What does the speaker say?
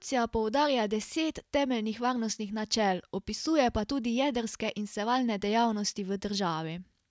poudarja deset temeljnih varnostnih načel, opisuje pa tudi jedrske in sevalne dejavnosti v državi.